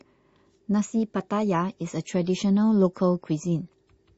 Nasi Pattaya is a Traditional Local Cuisine